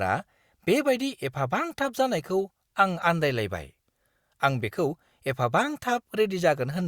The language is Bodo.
बे बायदि एफाबां थाब जानायखौ आं आनदाय लायबाय। आं बेखौ एफाबां थाब रेडि जागोन